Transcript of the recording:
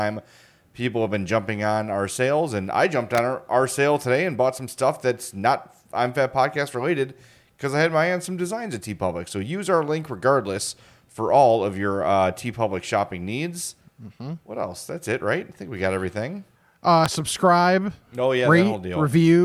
people have been jumping on our sales, and I jumped on our, our sale today and bought some stuff that's not I'm Fat Podcast related because I had my eye on some designs at TeePublic. So use our link regardless for all of your uh, TeePublic shopping needs. Mm-hmm. What else? That's it, right? I think we got everything. Uh, subscribe. Oh yeah, rate, review